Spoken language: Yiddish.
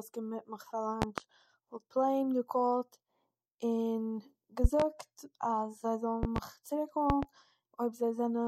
ארויסקומען מיט מיך פאר לאנטש. איך וואלט פלעין געקאלט און געזאגט אז זיי זאלן מיך צוריקקאלן אויב זיי זענען